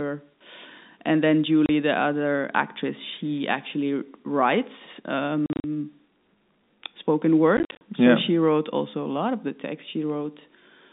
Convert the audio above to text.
her. And then Julie, the other actress, she actually writes um, spoken word. So yeah. she wrote also a lot of the text. She wrote,